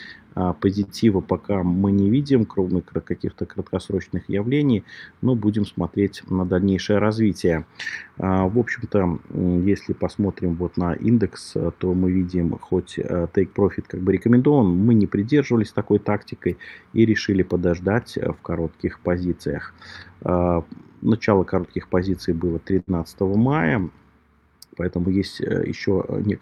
а, позитива пока мы не видим, кроме каких-то краткосрочных явлений, но будем смотреть на дальнейшее развитие. А, в общем-то, если посмотрим вот на индекс, а, то мы видим, хоть take profit как бы рекомендован, мы не придерживались такой тактикой и решили подождать в коротких позициях. Начало коротких позиций было 13 мая, поэтому есть э, еще